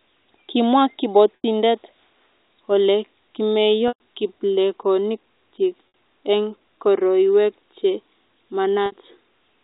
kimwa kabotindet kole kimeyo kiplekonik chich eng' koroiwek che manaat